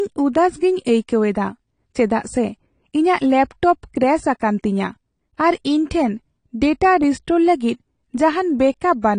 ᱩᱫᱟᱹᱥ ᱜᱮᱧ ᱟᱹᱭᱠᱟᱹᱣ ᱮᱫᱟ ᱪᱮᱫᱟᱜ ᱥᱮ ᱤᱧᱟᱹᱜ ᱞᱮᱯᱴᱚᱯ ᱠᱨᱮᱥ ᱟᱠᱟᱱ ᱛᱤᱧᱟᱹ, ᱟᱨ ᱤᱧ ᱴᱷᱮᱱ ᱰᱮᱴᱟ ᱨᱤᱥᱴᱳᱨ ᱞᱟᱹᱜᱤᱫ ᱡᱟᱦᱟᱱ ᱵᱮᱹᱠᱟᱯ